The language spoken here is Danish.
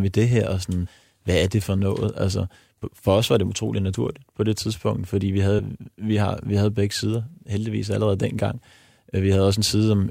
vi det her, og sådan, hvad er det for noget? Altså, for os var det utroligt naturligt på det tidspunkt, fordi vi havde, vi har, vi havde begge sider, heldigvis allerede dengang. Øh, vi havde også en side om